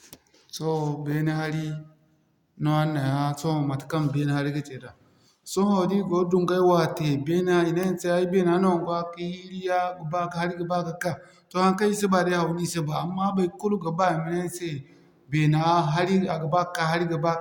Sohõ beene hari no aran na ay hã sohõ matekaŋ beene hari ga tey da. Sohõ da i go dungay wate i ne ni se ay beena no ga ba ka hiiri ya hari ga ba ka Kaŋ. Toh haŋkaŋ ir si ba day haw no ir si ba, amma baikulu ga ba i a ne ni se beena hari ne ya ga ba